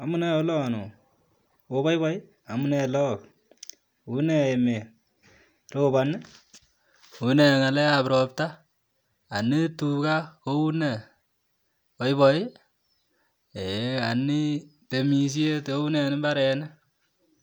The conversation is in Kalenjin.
amune olon ooh opoipoi amunee laook unee emet roboni unee ngalekab ropta ani tuga kounee boiboi ani temishet ounee en mbarenik